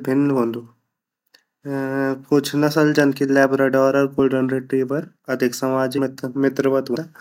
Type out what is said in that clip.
भिन्न वोंदु कुछ नेसल जन लैब्राडोर अर गोल्डन रिट्रैविएर सामाजिक मित्रवत वोन्दा